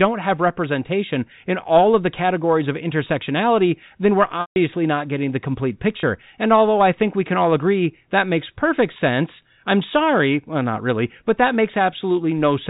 don't have representation in all of the categories of intersectionality, then we're obviously not getting the complete picture. And although I think we can all agree that makes perfect sense, I'm sorry, well, not really, but that makes absolutely no